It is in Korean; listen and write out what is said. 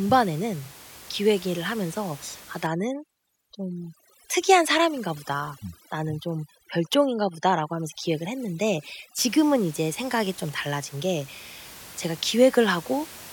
중반에는 기획 일을 하면서 아, 나는 좀 특이한 사람인가 보다. 음. 나는 좀 별종인가 보다라고 하면서 기획을 했는데 지금은 이제 생각이 좀 달라진 게 제가 기획을 하고